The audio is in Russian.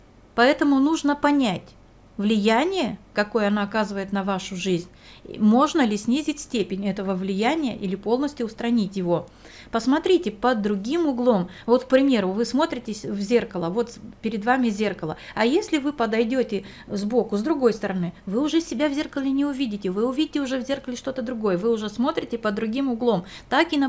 Поэтому нужно понять, влияние, какое она оказывает на вашу жизнь, можно ли снизить степень этого влияния или полностью устранить его. Посмотрите под другим углом. Вот, к примеру, вы смотритесь в зеркало, вот перед вами зеркало. А если вы подойдете сбоку, с другой стороны, вы уже себя в зеркале не увидите, вы увидите уже в зеркале что-то другое, вы уже смотрите под другим углом. Так и на